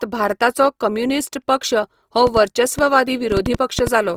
भारताचो कम्युनिस्ट पक्ष हो वर्चस्ववादी विरोधी पक्ष जालो.